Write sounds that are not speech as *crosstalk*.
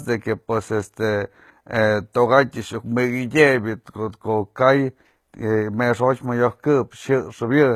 de que pues este *hesitation* toka'atyë yë iuk mëkëdyëbëd ko'o kay *hesitation* mexo'otë ja yojkëp jyëxëp yë